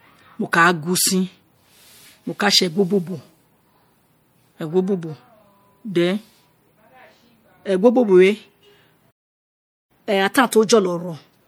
mo ka a gun usin, mo ka se egun obobo bhen egun obobo we egun